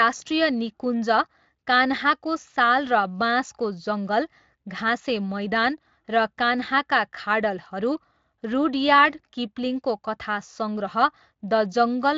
राष्ट्रिय निकुञ्ज, कान्हाको साल र बाँसको जङ्गल, घाँसे मैदान र कान्हाका खाडलहरू रुड्यार्ड किपलिङको कथा सङ्ग्रह 'द जङ्गल